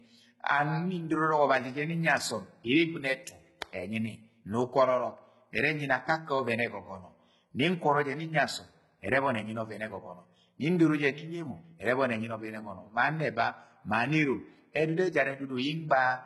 And nre nri ndor ọrọk Ọbazi ije nni nyi asọm ere egbɨno ẹtu ẹnyi ni na ukwọrọ ọrọk. Ẹrẹ ẹnyi ni ạkakẹ Ọvẹn ẹgọgọnọ nẹ nni nkwọrọ jẹ nni nyi asọm ẹrẹ ẹbọni ẹnyi Ọvẹn ẹgọgọnọ Ne nni ndoro je nni nyi emo, ẹrẹ ẹbọni ẹnyi ni ọvẹn ẹgọgọnọ. Ma anẹba ma anerom, edudu ẹjara edudu yẹ ngba